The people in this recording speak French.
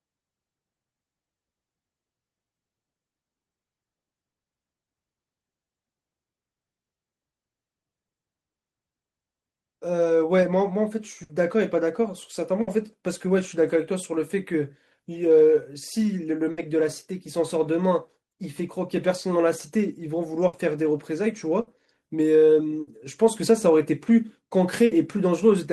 Euh, ouais, moi, moi en fait je suis d'accord et pas d'accord sur certains mots en fait parce que ouais je suis d'accord avec toi sur le fait que il, euh, si le le mec de la cité qui s'en sort demain il fait croquer personne dans la cité ils vont vouloir faire des représailles tu vois mais euh, je pense que ça ça aurait été plus concret et plus dangereux aux